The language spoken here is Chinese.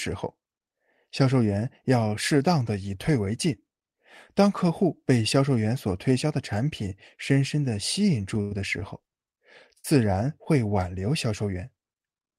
时候。销售员要适当的以退为进，当客户被销售员所推销的产品深深的吸引住的时候，自然会挽留销售员。